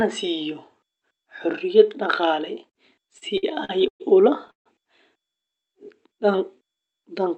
siiyo xorriyad dhaqaale si ay ula